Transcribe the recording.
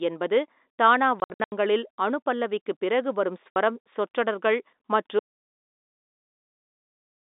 என்பது தானா வர்ணங்களில் அனுபல்லவிக்குப் பிறகு வரும் சுவரம் சொற்றொடர்கள் மற்றும் பகுதியாக